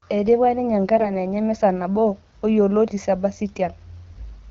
Etipika ninye ekarana enye emesa nabo oo yioloti Sebasitian